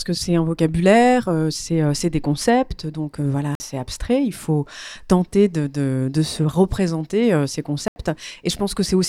que c'est un vocabulaire, euh, euh, c'est des concepts, donc euh, voilà, c'est abstrait. Il faut tenter de, se représenter ces concepts. Et je pense que c'est aussi